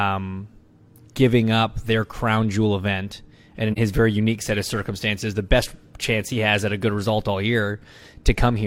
um, giving up their crown jewel event, and in his very unique set of circumstances, the best chance he has at a good result all year to come